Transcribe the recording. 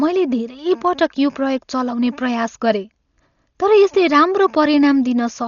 मैले धेरै पटक यो प्रयोग चलाउने प्रयास गरेँ तर यसले राम्रो परिणाम दिन